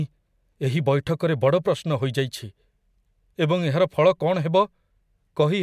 ଏହି ବୈଠକରେ ବଡ଼ ପ୍ରଶ୍ନ ହୋଇଯାଇଛି, ଏବଂ ଏହାର ଫଳ କ'ଣ ହେବ